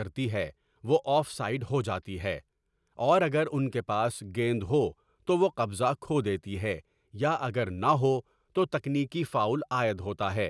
کرتی ہے وہ آف سائیڈ ہو جاتی ہے اور اگر ان کے پاس گیند ہو تو وہ قبضہ کھو دیتی ہے یا اگر نہ ہو تو تکنیکی فاؤل عائد ہوتا ہے۔